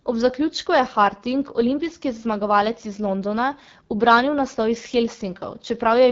Ob zaključku je Harting, olimpijski zmagovalec iz Londona, ubranil naslov iz Helsinkov, čeprav je